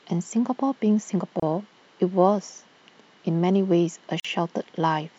and Singapore being Singapore IT was in many ways A sheltered life